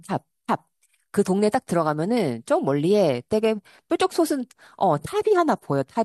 탑. 그 동네 딱 들어가면은 좀 멀리에 되게 뾰족 솟은, 어, 탑이 하나 보여.